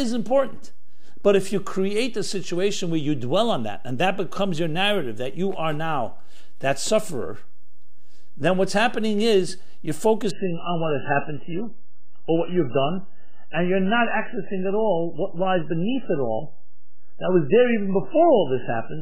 is important. But if you create a situation where you dwell on that and that becomes your narrative that you are now that sufferer, then what's happening is you're focusing on what has happened to you or what you've done, and you're not accessing at all what lies beneath it all that was there even before all this happened